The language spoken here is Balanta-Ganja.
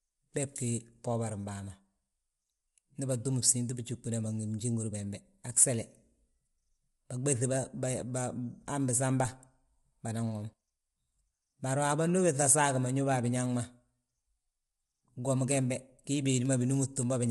beeb gí boobarom bâa ma; Ndi batúm siimtibijuɓuda ngi bjinguru bembe, han gsele, baɓéŧi ham bisamba, bânan wom. Bari waabo ndu ubiiŧa saagu ma ñób a biñaŋ ma, gwom gembe, gii béedi ma binúmiti bo biñaŋ